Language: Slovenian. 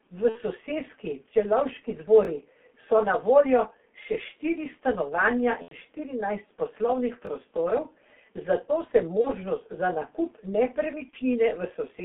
V soseski Celovški dvori so na voljo še štiri stanovanja štirinajst poslovnih prostorov, zato se možnost za nakup nepremičnine v